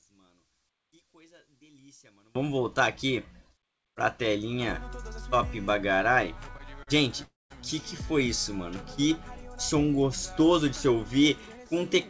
mano. Que coisa delícia, mano. Vamos voltar aqui pra telinha top bagarai. Gente, que que foi isso, mano? Que som gostoso de se ouvir com TK